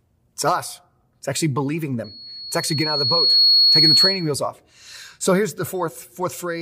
It's us. It's actually believing them. It's actually getting out of the boat, taking the training wheels off. So here's the fourth, fourth phrase.